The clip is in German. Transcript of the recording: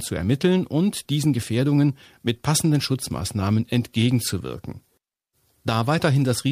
zu ermitteln und diesen Gefährdungen mit passenden Schutzmaßnahmen entgegenzuwirken. Da weiterhin das